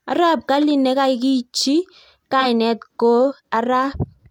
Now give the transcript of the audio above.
Arap Kalin nekakichii kaineet Koo arap